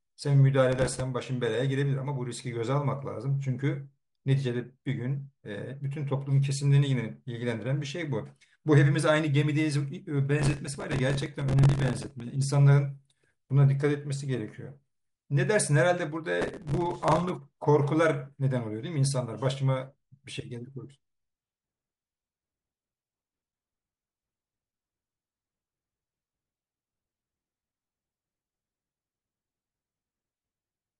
Sen müdahale edersen başın belaya girebilir ama bu riski göze almak lazım. Çünkü neticede bir gün e, bütün toplumun kesimlerini yine ilgilendiren bir şey bu. Bu hepimiz aynı gemideyiz e, benzetmesi var ya gerçekten önemli bir benzetme. İnsanların buna dikkat etmesi gerekiyor. Ne dersin? Herhalde burada bu anlık korkular neden oluyor değil mi insanlar? Başıma bir şey gelir korkusu.